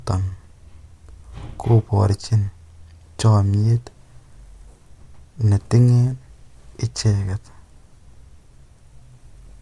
koborchin chomnyet netinyen icheket,